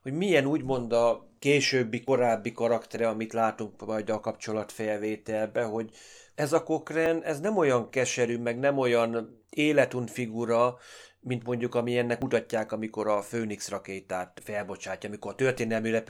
hogy milyen úgymond a későbbi, korábbi karaktere, amit látunk majd a kapcsolatfelvételbe, hogy ez a Cochrane, ez nem olyan keserű, meg nem olyan életunt figura, mint mondjuk amilyennek mutatják, amikor a főnix rakétát felbocsátja, amikor a történelmi